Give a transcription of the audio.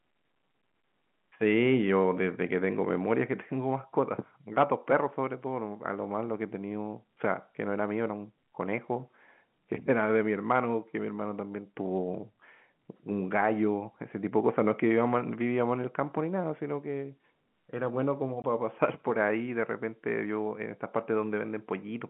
Sí, yo desde que tengo memoria que tengo mascotas, gatos, perros sobre todo, no- a lo más lo que he tenido, o sea, que no era mío, era un conejo, que era de mi hermano, que mi hermano también tuvo un gallo, ese tipo de cosas. No es que vivíamos, vivíamos en el campo ni nada, sino que era bueno como para pasar por ahí. De repente yo en estas partes donde venden pollitos,